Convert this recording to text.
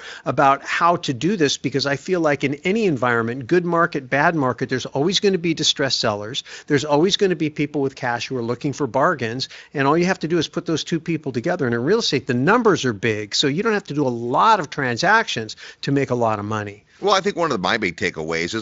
about how to do this because I feel like in any environment, good market, bad market, there's always going to be distressed sellers. There's always going to be people with cash who are looking for bargains. And all you have to do is put those two people together. And in real estate estate, the numbers are big, so you don't have to do a lot of transactions to make a lot of money. Well, I think one of my big takeaways is